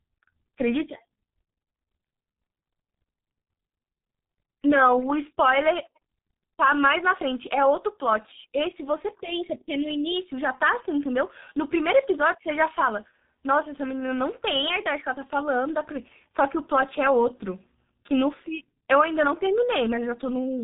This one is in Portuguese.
Acredita? Não, o spoiler tá mais na frente. É outro plot. Esse você pensa, porque no início já tá assim, entendeu? No primeiro episódio você já fala: Nossa, essa menina não tem a idade que ela tá falando. Dá pra... ver." Só que o plot é outro. Que no fi... Eu ainda não terminei, mas já tô no